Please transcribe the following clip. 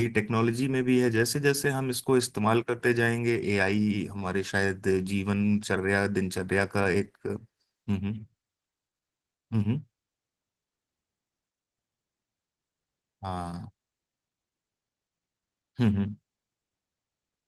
ही technology में भी है जैसे जैसे हम इसको इस्तेमाल करते जाएंगे एआई हमारे शायद जीवनचर्या दिनचर्या का एक हम्म हम्म हम्म, हाँ हम्म हम्म